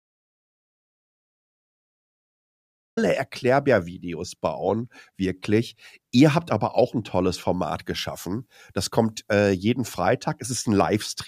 tolle Erklärbär-Videos bauen, wirklich. Ihr habt aber auch ein tolles Format geschaffen. Das kommt äh, jeden Freitag. Es ist ein Livestream.